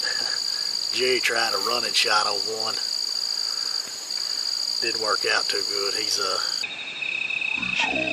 Jerry tried a running shot on one. Didn't work out too good. He's uh he's